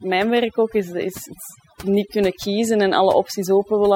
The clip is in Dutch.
mijn werk ook. Is, is, niet kunnen kiezen en alle opties open willen